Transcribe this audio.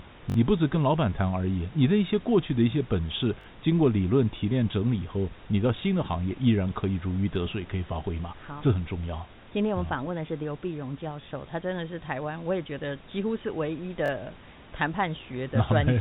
你不止跟老板谈而已，你的一些过去的一些本事，经过理论提炼整理以后，你到新的行业依然可以如鱼得水，可以发挥嘛？这很重要。今天我们访问的是刘碧荣教授，他真的是台湾，我也觉得几乎是唯一的谈判学的专